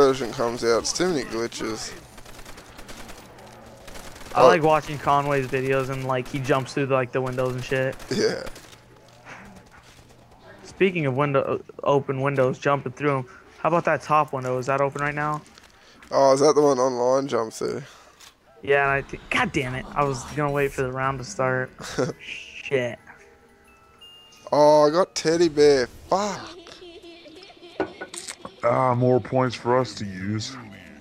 version comes out. It's too many glitches. I oh. like watching Conway's videos and like he jumps through the, like the windows and shit. Yeah. Speaking of window open windows, jumping through them, how about that top window? Is that open right now? Oh, is that the one on lawn jumps through? Yeah, and I think. God damn it! I was gonna wait for the round to start. Shit. Oh, I got teddy bear. Fuck. Ah, more points for us to use.